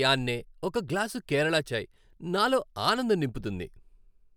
ఉదయాన్నే ఒక గ్లాసు కేరళ చాయ్ నాలో ఆనందం నింపుతుంది.